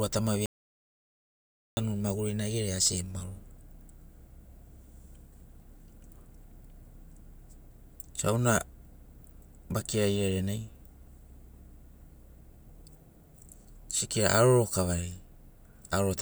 tama veiani tanuni magurina geriai asi emauroni sena auna bakiragi ilailanai sikira aroro kavari. aroro ta